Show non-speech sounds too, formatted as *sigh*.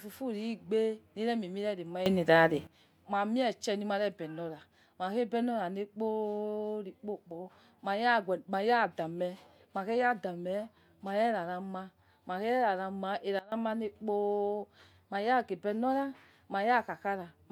ifufu ligbe lire mie mi reli are mauneshe lima re belo ra makha belira likpo likpo kpo *hesitation* maghe ya da ame, maghe ra da ame mare ra ramo maha ghe rena rama likpo aikha rama lekpo maha yaghe belo na mayo khakhara,